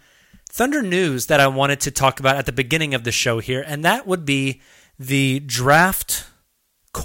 Thunder news that I wanted to talk about at the beginning of the show here, and that would be the draft